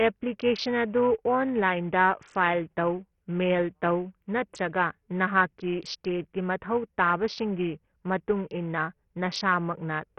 application ꯑꯗꯨ ꯑꯣꯟꯂꯥꯏꯟꯗ file ꯇꯧ, ꯃꯦꯏꯜ ꯇꯧ ꯅꯠꯇ꯭ꯔꯒ ꯅꯍꯥꯛꯀꯤ ꯁ꯭ꯇꯦꯠꯀꯤ ꯃꯊꯧ ꯇꯥꯕꯁꯤꯡꯒꯤ ꯃꯇꯨꯡꯏꯟꯅ ꯅꯁꯥꯃꯛꯅ